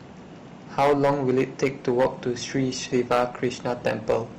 How Long Will IT Take to Walk to Sri Siva Krishna Temple